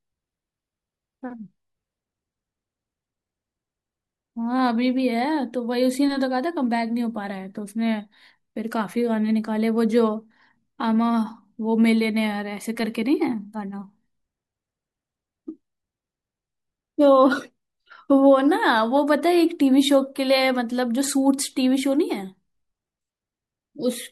मतलब हाँ अभी भी है तो वही उसी ने तो कहा था कमबैक नहीं हो पा रहा है तो उसने फिर काफी गाने निकाले वो जो आमा वो मिलियनेयर ऐसे करके नहीं है गाना तो वो ना वो पता है एक टीवी शो के लिए मतलब जो सूट्स टीवी शो नहीं है उसका